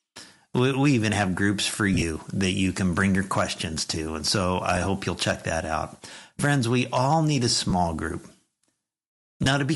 We, we even have groups for you that you can bring your questions to. And so I hope you'll check that out. Friends, we all need a small group. Now, to be